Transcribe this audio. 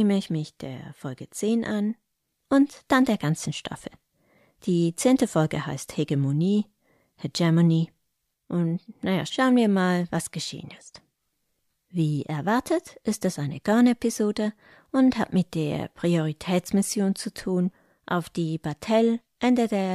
nehme ich mich der Folge 10 an und dann der ganzen Staffel. Die zehnte Folge heißt Hegemonie, Hegemony und naja, schauen wir mal, was geschehen ist. Wie erwartet ist es eine Garn-Episode und hat mit der Prioritätsmission zu tun, auf die Battelle Ende der